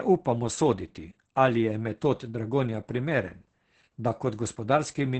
upamo soditi, ali je Metod Dragonja primeren, da kot gospodarski